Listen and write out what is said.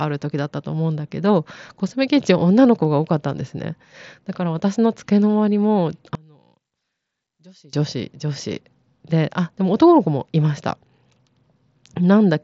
ある時だったと思うんだけどコスメキッチン女の子が多かったんですねだから私の付けの周りもあの女子女子女子であでも男の子もいましたなんだ